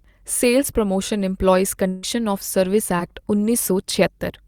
sales Promotion Employees Conditions of Service Act, ਉੱਨੀ ਸੌ ਛਿਅੱਤਰ,